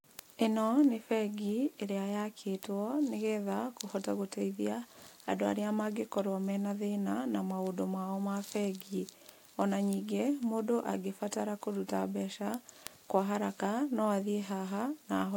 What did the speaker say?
Ĩno nĩ bengi, ĩrĩa yakĩtwo nĩgetha kũhote gũteithia andũ arĩa mangĩkorwo mena thĩna na maũndũ mao mabengi. Ona ningĩ mũndũ angĩbatara kũruta mbeca kwa haraka no athiĩ haha, na